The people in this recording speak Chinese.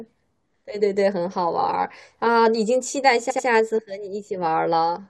对对对，很好玩儿啊，已经期待下次和你一起玩儿了。